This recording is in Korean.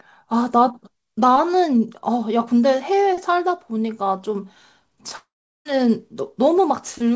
아, 나, 나는, 어, 야, 근데 해외 살다 보니까 좀 처음에는 너, 너무 막